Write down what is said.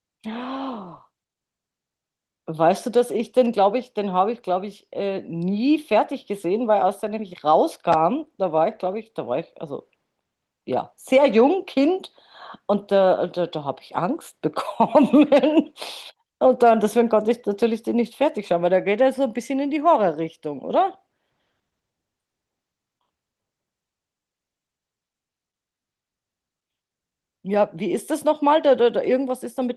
Weißt du, dass ich den, glaube ich, den habe ich, glaube ich, äh, nie fertig gesehen, weil als der nämlich rauskam, da war ich, glaube ich, da war ich, also ja, sehr jung, Kind, und da, da, da habe ich Angst bekommen. Und dann, deswegen konnte ich natürlich den nicht fertig schauen, weil da geht er so ein bisschen in die Horrorrichtung, oder? Ja, wie ist das nochmal? Da, da, da, irgendwas ist da mit